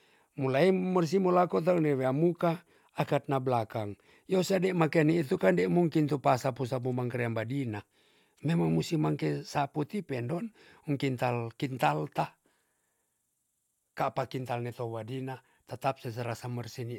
mulai mersi molako ta we- wea muka akat na blakang yo sa dei meka ni tu kan dei mungkin tu pasapu sapu mangkerea badina. memang musi mangke sapu ti peendon un kintal- kintal ta kapa kintal ne sewadina tetap sesera mersi nitu